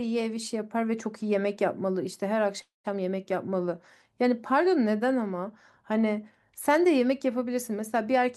iyi ev işi yapar ve çok iyi yemek yapmalı. İşte her akşam yemek yapmalı. Yani pardon neden ama? Hani sen de yemek yapabilirsin. Mesela bir erkeğe